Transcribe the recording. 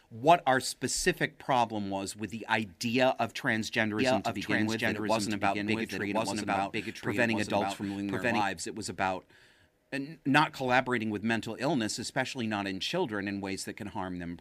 what our specific problem was with the idea of transgenderism to begin with that it wasn't about bigotry and it wasn't about preventing adults from living their lives it was about uh, not collaborating with mental illness, especially not in children, in ways that can harm them